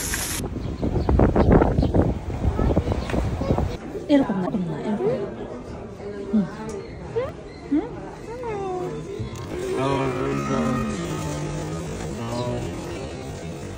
এরকম না